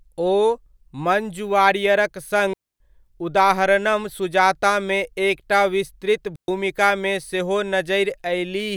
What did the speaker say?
ओ मञ्जु वारियरक सङ्ग 'उदाहारणम सुजातामे एक टा विस्तृत भूमिकामे सेहो नजरि अयलीह।